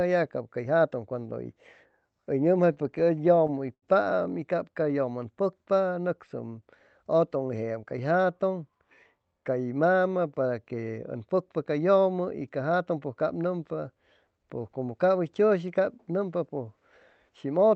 ya cab uy yatun cuandu uy numjaypa que u yumuuypaam y cab ca yumu um pucpa y nucsum utung'ulle cay jatun cay mama para que un pucpa ca yumu y ca jatun pues numpa pues cumu cab uy choshi cab numpa pu sim